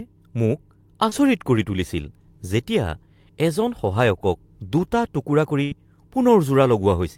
মোক আচৰিত কৰি তুলিছিল যেতিয়া এজন সহায়কক দুটা টুকুৰা কৰি পুনৰ জোৰা লগোৱা